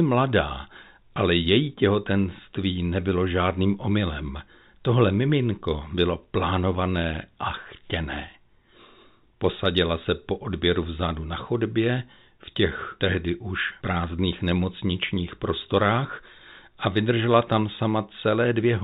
mladá, ale její těhotenství nebylo žádným omylem. Tohle miminko bylo plánované a chtěné. Posadila se po odběru vzadu na chodbě, v těch tehdy už prázdných nemocničních prostorách a vydržela tam sama celé dvě